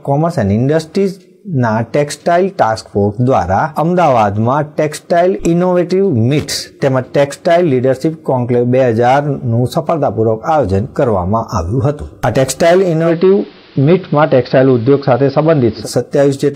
commerce and industries ના textile task force દ્વારા અમદાવાદમાં ટેક્સટાઇલ ઇનોવેટિવ મિટ્સ તેમજ ટેક્સટાઇલ લીડરશિપ કોન્ક્લેવ બે હજારનું સફળતાપૂર્વક આયોજન કરવામાં આવ્યું હતું આ ટેક્સટાઇલ ઇનોવેટિવ મીટમાં ટેક્સટાઇલ ઉદ્યોગ સાથે સંબંધિત સત્યાવીસ જેટલા